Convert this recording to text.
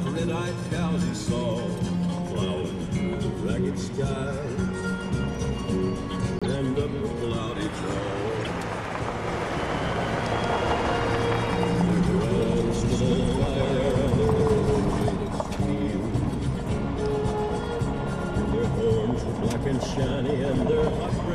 red-eyed cows he saw plowing through the ragged sky and up the cloudy jaw. Their brands were still on fire and their hopes were made of steel. Their horns were black and shiny and their hot